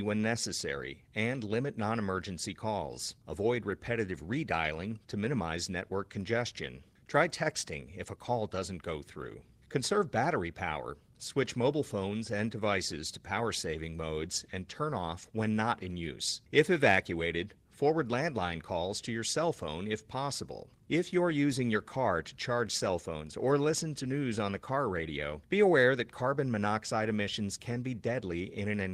when necessary and limit non emergency calls. Avoid repetitive redialing to minimize network congestion. Try texting if a call doesn't go through. Conserve battery power Switch mobile phones and devices to power saving modes and turn off when not in use. If evacuated, forward landline calls to your cell phone if possible. If you're using your car to charge cell phones or listen to news on the car radio, be aware that carbon monoxide emissions can be deadly in an